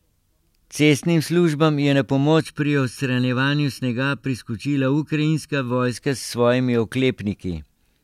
Cestnim službam je na pomoč pri odstranjevanju snega priskočila ukrajinska vojska s svojimi oklepniki.